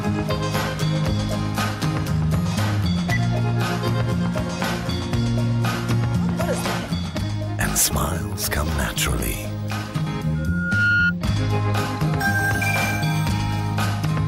And smiles come naturally.